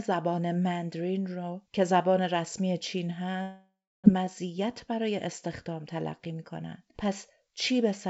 زبان مندرین رو که زبان رسمی چین هست مزیت برای استخدام تلقی میکنن. پس چی به سر